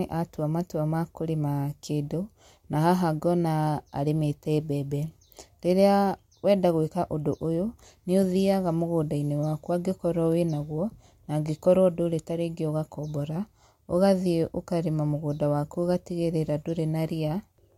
atua matua ma kũrĩma kĩndũ. Na haha ngona arĩmĩte mbembe. Rĩrĩa wenda gwĩka ũndũ ũyũ, nĩ ũthiaga mũgũnda-inĩ waku angĩkorwo wĩna guo, na angĩkorwo ndũrĩ tarĩngĩ ũgakombora. Ũgathiĩ ũkarĩma mũgũnda waku ũgatigĩrĩra ndũrĩ na ria,